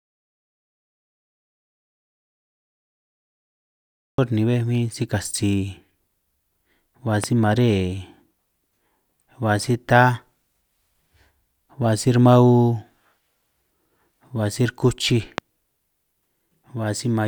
ni bej bin si katsi, ba simaree, ba sitaj, ba sirmau, sirkuchij, hua si